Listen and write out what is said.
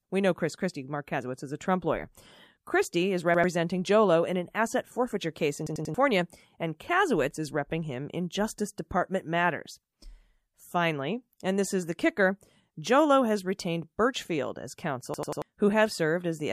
We know Chris Christie. Marc Kasowitz is a Trump lawyer. Christie is representing Jho Low in an asset forfeiture case in California, and Kasowitz is repping him in Justice Department matters. Finally, and this is the kicker, Jho Low has retained Birchfield as counsel, who have served as the